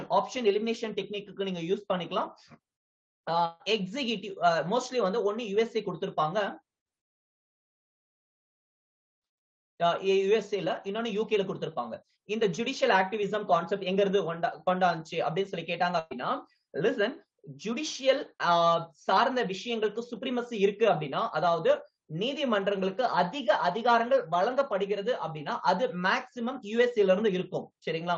option elimination டெக்னிக்கு நீங்க use பண்ணிக்கலாம் executive mostly வந்து ஒன்னு யூஎஸ்ஏ கொடுத்துருப்பாங்க யூஎஸ்ஏல இன்னொன்னு யூகேல கொடுத்துருப்பாங்க இந்த ஜுடிஷியல் ஆக்டிவிசம் கான்செப்ட் எங்க இருந்து கொண்டாந்துச்சு அப்படின்னு சொல்லி கேட்டாங்க அப்படின்னா லிசன் ஜுடிஷியல் சார்ந்த விஷயங்களுக்கு சுப்ரீமசி இருக்கு அப்படின்னா அதாவது நீதிமன்றங்களுக்கு அதிக அதிகாரங்கள் வழங்கப்படுகிறது அப்படின்னா அது மேக்சிமம் யூஎஸ்ஏல இருந்து இருக்கும் சரிங்களா